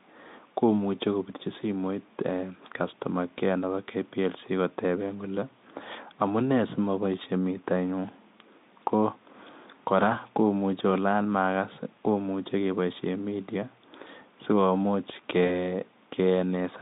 komuchei korbirji simoit customer care nebo Kenya Power Lightning Company kotebeen kole amunei simaboisie mitait nyuun kora olaan magas kemuchei kebaisheen media sikomuuch ke enezanen